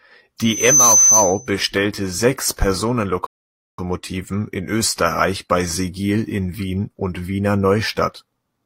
Die MÁV bestellte sechs Personenzuglokomotiven in Österreich bei Sigl in Wien und Wiener Neustadt.